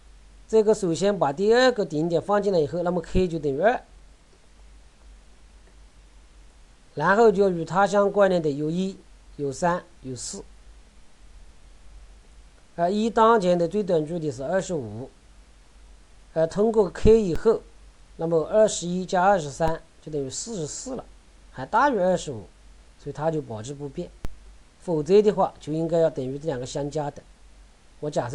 这个首先把第二个顶点放进来以后，那么 K 就等于二，然后就与它相关联的有一、有三、有四。而一当前的最短距离是二十五，而通过 K 以后，那么二十一加二十三就等于四十四了，还大于二十五，所以它就保持不变。否则的话，就应该要等于这两个相加的。我假设